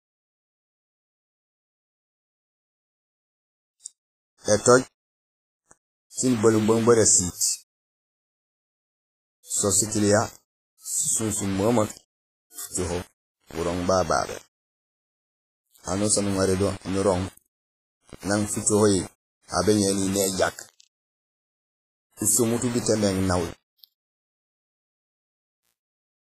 étooj, sin balumbung bara siit so sikiliya si sumsuum memeek fucoho burooŋ ba babé. Anusaan uŋaré do nurooŋ nang fucohohi, aw bénoow énini éjak, usomut ubiit émééŋ naw.